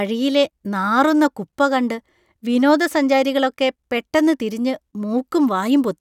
വഴിയിലെ നാറുന്ന കുപ്പ കണ്ട് വിനോദസഞ്ചാരികളൊക്കെ പെട്ടെന്ന് തിരിഞ്ഞ് മൂക്കും വായും പൊത്തി.